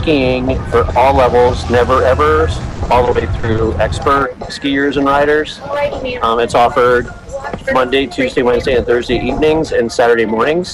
skiing for all levels, never ever, all the way through expert skiers and riders. Um, it's offered Monday, Tuesday, Wednesday, and Thursday evenings and Saturday mornings.